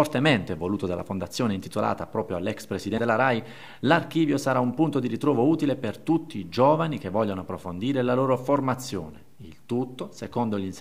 Fortemente voluto dalla fondazione intitolata proprio all'ex presidente della RAI, l'archivio sarà un punto di ritrovo utile per tutti i giovani che vogliono approfondire la loro formazione il tutto secondo gli